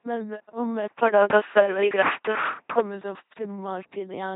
Men om et par dager så er det vel greit å komme seg opp til normal tid igjen.